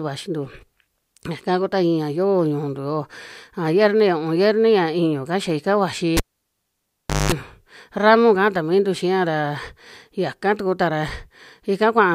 vaxintu, yaka ku ta iia yoo ñu'untu yo, aja yierni ya u'un, yierni ya iñu'ka ya ika vaxi ramo kaa ta mintu xiaa ra yaka tuku ta ra ika